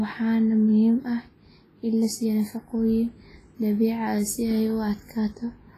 waxaana muhiim ah in la siiyo nafaqooyin dabiici ah si ay u adkaato